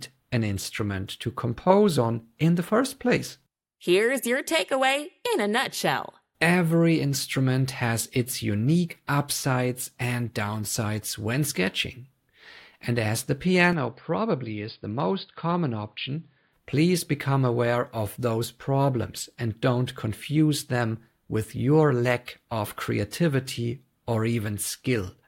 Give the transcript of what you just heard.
an instrument to compose on in the first place. Here's your takeaway in a nutshell. Every instrument has its unique upsides and downsides when sketching. And as the piano probably is the most common option, please become aware of those problems and don't confuse them with your lack of creativity or even skill.